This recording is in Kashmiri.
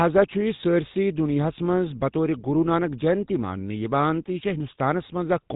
لہاذا چُھ یہِ سٲرِسٕے دُنیاہس منٛز بطورگُروٗ نانک جَینتی ماننہ یوان تہٕ یہِ چھےٚ ہِنٛدُستانس منٛز اَکھ